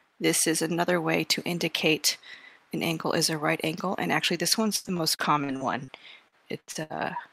This is another way to indicate an angle is a right angle, and actually this one's the most common one. It's uh,